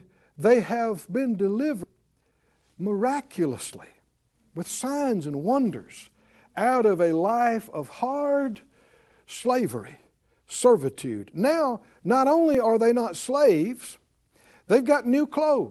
they have been delivered miraculously with signs and wonders out of a life of hard slavery, servitude. Now, not only are they not slaves, they've got new clothes